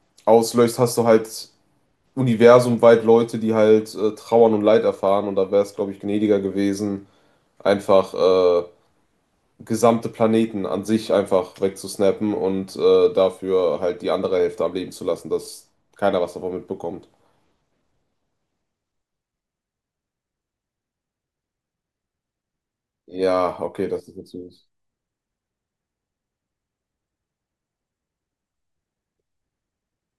auslöst, hast du halt universumweit Leute, die halt äh, trauern und Leid erfahren. Und da wäre es, glaube ich, gnädiger gewesen, einfach äh, gesamte Planeten an sich einfach wegzusnappen und äh, dafür halt die andere Hälfte am Leben zu lassen, dass keiner was davon mitbekommt. Ja, okay, das ist natürlich.